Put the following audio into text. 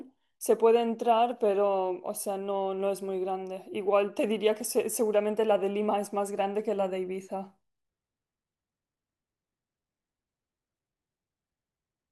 se puede entrar, pero, o sea, no, no es muy grande. Igual te diría que se- seguramente la de Lima es más grande que la de Ibiza.